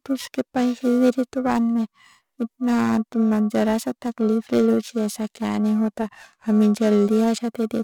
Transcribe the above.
تُس کے پیشے دی رہے تو بان میں اتنا، تمہیں جرہ سا تکلیف لے لو جی۔ ایسا کیا نہیں ہوتا، ہمیں جلدی آجاتے،